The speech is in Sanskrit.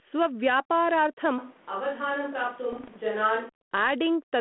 स्वव्यापारार्थम् अवधानं प्राप्तुं जनान् 'आडिङ्ग्'